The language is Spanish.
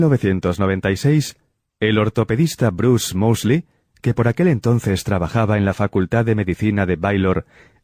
1996, el ortopedista Bruce Mosley, que por aquel entonces trabajaba en la Facultad de Medicina de Baylor